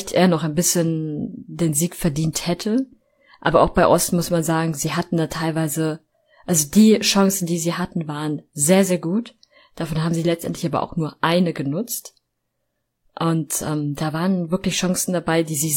eher noch ein bisschen den Sieg verdient hätte. Aber auch bei Austin muss man sagen, sie hatten da teilweise, also die Chancen, die sie hatten, waren sehr, sehr gut. Davon haben sie letztendlich aber auch nur eine genutzt. Und ähm, da waren wirklich Chancen dabei, die sie